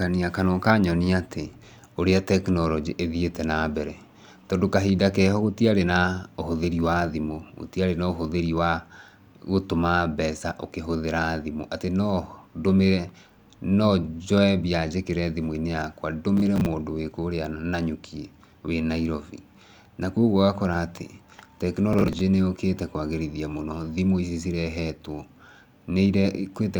kana ũkanyonia atĩ, ũrĩa tekinoronjĩ ĩthiĩte na mbere. Tondũ kahinda keho gũtiarĩ na ũhũthĩri wa thimũ, gũtiarĩ na ũhũthĩri wa gũtũma mbeca ũkĩhũthĩra thimũ. Atĩ no ndũmĩre no njoe mbia njĩkĩre thimũ-inĩ yakwa ndũmĩre mũndũ wĩ kũũrĩa Nanyuki wĩ Nairobi. Na kũguo ũgakora atĩ, tekinoronjĩ nĩ yũkĩte kwagĩrithia mũno thimũ ici cirehetwo, nĩ yũkĩte